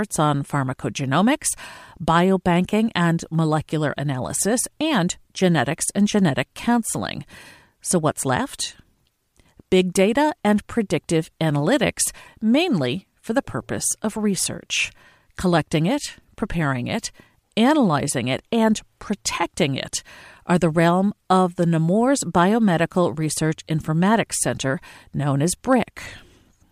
on pharmacogenomics, biobanking and molecular analysis, and genetics and genetic counseling. So, what's left? Big data and predictive analytics, mainly for the purpose of research, collecting it, preparing it, analyzing it, and protecting it are the realm of the Nemours Biomedical Research Informatics Center, known as BRIC.